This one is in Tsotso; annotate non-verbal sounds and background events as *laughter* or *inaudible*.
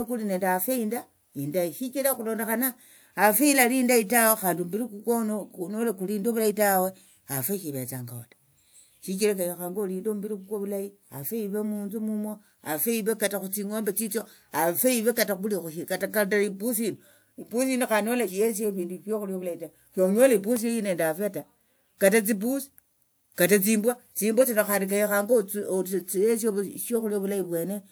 nikulinende afia indayi shichira okhulondakhana afia ilali indayi tawe khandi omumbiri kukwo kwenoko nolakulinde ovulayi tawe afia shivetsangaho ta shichira kenyekhanga olinde omumbiri kukwo vulayi afia ive munthu mumwo afia ive kata khutsing'ombe tsitsio afia ive kata khuvulikhushindu kata epusi hino epusi hino khandi nolachihesia evindu viokhulia ovulayi ta shonyola epusi ili nende afia ta kata tsipusi kata tsimbwa tsimbwa tsino khandi kenyekhanga *hesitation* otsihesie shokhulia ovulayi vwene